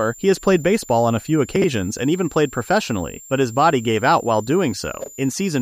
he has played baseball on a few occasions and even played professionally, but his body gave out while doing so. In season